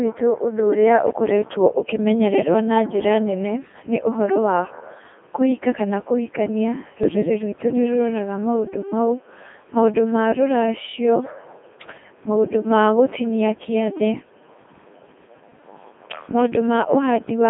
witũ ũndũ ũria ũkoretwo ũkĩmenyererwo na njĩra nene ní ũhoro wa kũhika kana kũhikania, rũrĩrĩ rwĩtũ nĩ rũroraga maũndu mau. Maũndũ ma rũracio, maũndu ma gũtinia kĩande, maũndũ ma ũhandi wa